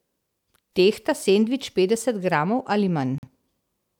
Tehta sendvič petdeset gramov ali manj?